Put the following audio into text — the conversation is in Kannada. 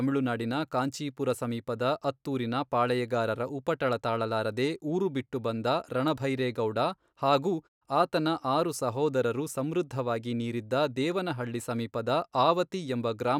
ತಮಿಳುನಾಡಿನ ಕಾಂಚೀಪುರ ಸಮೀಪದ ಅತ್ತೂರಿನ ಪಾಳೆಯಗಾರರ ಉಪಟಳ ತಾಳಲಾರದೆ ಊರು ಬಿಟ್ಟು ಬಂದ ರಣಭೈರೇಗೌಡ ಹಾಗೂ ಆತನ ಆರು ಸಹೋದರರು ಸಮೃದ್ಧವಾಗಿ ನೀರಿದ್ದ ದೇವನಹಳ್ಳಿ ಸಮೀಪದ ಆವತಿ ಎಂಬ